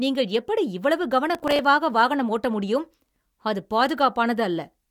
நீங்கள் எப்படி இவ்வளவு கவனக்குறைவாக வாகனம் ஓட்ட முடியும், அது பாதுகாப்பானது அல்ல!